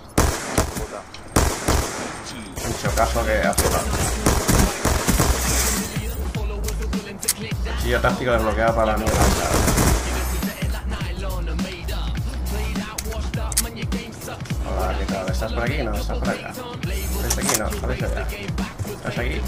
Puta. Mucho caso que ha falta. Silla táctica desbloqueada para la mierda. Hola, ¿qué tal? ¿Estás por aquí? No, estás por acá. ¿Estás aquí? No, estás allá. ¿Estás aquí? No,